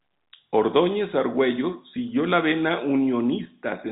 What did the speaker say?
Ordóñez Argüello siguió la vena unionista